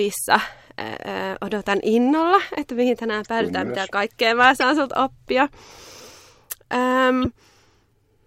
podissa ää, odotan innolla, että mihin tänään päädytään, mitä kaikkea mä saan sulta oppia. Öm,